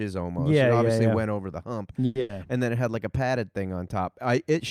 almost. Yeah, it obviously yeah. went over the hump. Yeah, and then it had like a padded thing on top. I it,